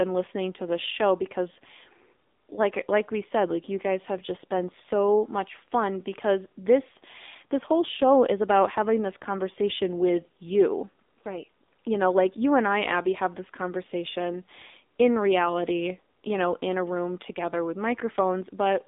been listening to this show because like like we said like you guys have just been so much fun because this this whole show is about having this conversation with you right you know like you and i abby have this conversation in reality you know in a room together with microphones but